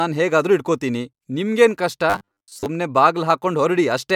ನಾನ್ ಹೇಗಾದ್ರೂ ಇಟ್ಕೊತೀನಿ, ನಿಮ್ಗೇನ್ ಕಷ್ಟ?! ಸುಮ್ನೇ ಬಾಗ್ಲ್ ಹಾಕ್ಕೊಂಡ್ ಹೊರ್ಡಿ ಅಷ್ಟೇ.